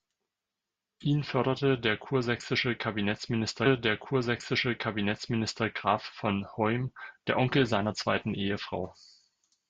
Ihn förderte der kursächsische Kabinettsminister Graf von Hoym, der Onkel seiner zweiten Ehefrau.